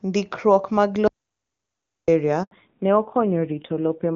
Ndikruok mag Liberia ne okonyo rito lope